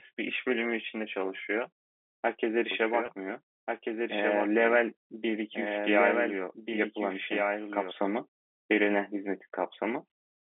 bir iş bölümü içinde çalışıyor. Herkes her işe bakmıyor. Ee, level bir 2 3 diye ayrılıyor yapılan işin kapsamı, verilen hizmetin kapsamı.